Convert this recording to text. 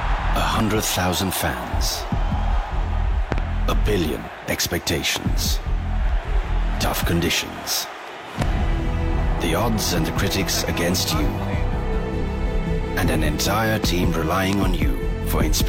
100,000 fans, a billion expectations, tough conditions, the odds and the critics against you, and an entire team relying on you for